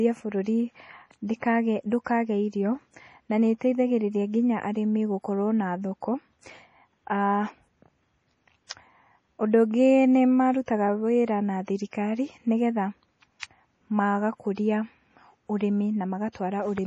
bũrũri ndũkage irio, na nĩ ĩtethagĩrĩria arĩmi nginya gũkorwo na thoko, aah ũndũ ũngĩ nĩ marutaga wĩra na thirikari, nĩgetha magakũrĩa ũrĩmi na magatwara ũrĩmi